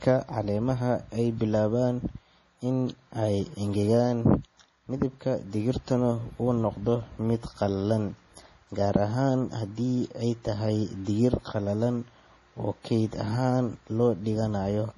caleemaha ay bilaabaan in ay engegaan, midabka digirtuna uu noqdo mid qallalan, gaar ahaan haddii ay tahay digir qalalan oo keyd ahaan loo dhiganayo.